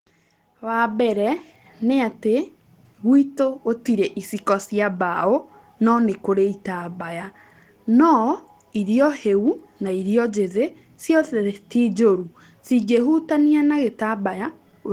Wambere, nĩatĩ, gwitũ gũtirĩ iciko cia mbaũ, no nĩkũrĩ itambaya. No, irio hĩu, na irio njĩthĩ ciothe ti njũru. Cingĩhutania na gĩtambaya,